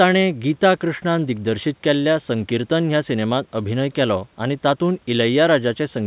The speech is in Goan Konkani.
ताणें गीता कृष्णान दिग्दर्शीत केल्ल्या 'संकीर्तन' ह्या सिनेमांत अभिनय केलो आनी तातूंत इलैयाराजाचें संगीत